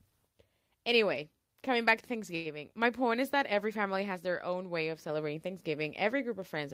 anyway coming back to Thanksgiving, my point is that every family has their own way of celebrating Thanksgiving. Every group of friends